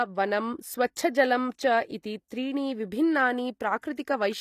वनम्, स्वच्छजलं च इति त्रिणि विभिन्नानि प्राकृतिकवैशिष्ट्यानि